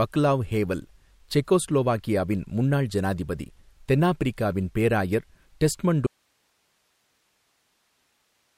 Vaclav Havel, செக்கோஸ்லோவாக்கியாவின் முன்னாள் ஜனாதிபதி, தென்னாப்பிரிக்காவின் பேராயர் டெஸ்மண்ட்டுட்டு,